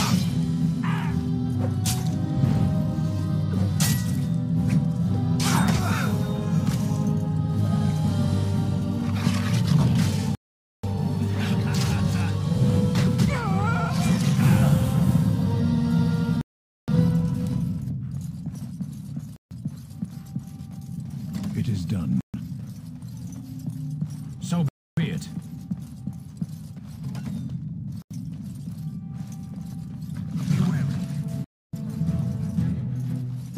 is done. So be it.